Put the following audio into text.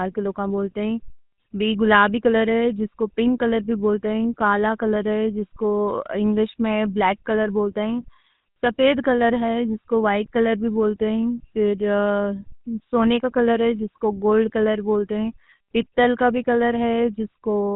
باہر کے لوگ بولتے ہیں۔ گلابی کلر ہے جس کو پنک کلر بھی بولتے ہیں۔ کالا کلر ہے جس کو انگلش میں بلیک کلر بولتے ہیں۔ سفید کلر ہے جس کو وائٹ کلر بھی بولتے ہیں۔ پھر سونے کا کلر ہے جس کو گولڈ کلر بولتے ہیں۔ پیتل کا بھی کلر ہے جس کو